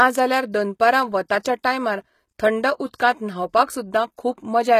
ना जाल्यार दनपारां वताच्या टायमार थंड उदकांत न्हांवपाक सुद्दां खूब मजा